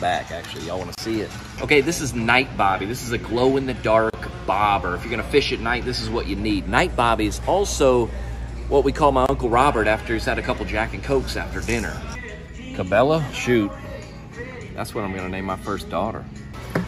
back, actually. Y'all want to see it? Okay, this is Night Bobby. This is a glow-in-the-dark bobber. If you're going to fish at night, this is what you need. Night Bobby is also what we call my Uncle Robert after he's had a couple Jack and Cokes after dinner. Cabela? Shoot. That's what I'm going to name my first daughter.